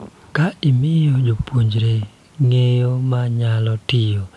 Ka imiyo jopuonjre ng�eyo ma nyalo tiyo